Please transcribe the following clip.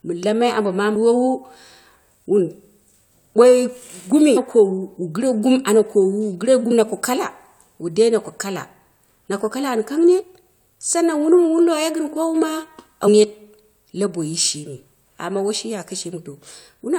Min lammai mbo mama wu ɗuwowu wuɓoi gumi kowo, wu gɨre gum ana koowu wu gɨre gum ana ko kala wa dai nako kala, nako kala an kang neet, sannan wuni moi wun loya gɨn koa ma awu neet la boyi shimi, amma woi shi ya kishimiu, wuni